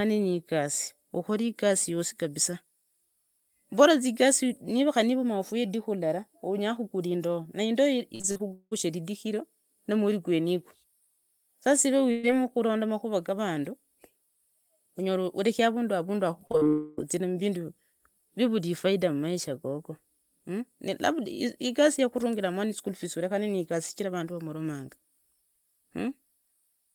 nigasi ukore igasi yosi kabisa bora za igasi niva kari mufuye ridiku lilara unyakugura indoho iyi nizekukunbushe ridiku irio nu mweri gwerigwo. Sasa ive wetmu kuronda makhura gavandu unyora areki avundu akukhonyanga uzire muvindo vivura ifaida mumaisha gogo. Labda igasi yo kutungira mwana ischol fees urokenane nigasi shijira vandu vamaromanga.